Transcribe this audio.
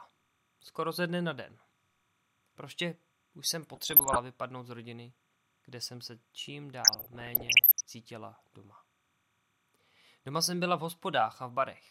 Skoro ze dne na den. Prostě už jsem potřebovala vypadnout z rodiny, kde jsem se čím dál méně cítila doma. Doma jsem byla v hospodách a v barech.